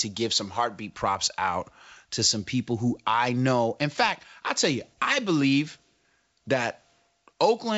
to give some heartbeat props out to some people who I know. In fact, I'll tell you, I believe that Oakland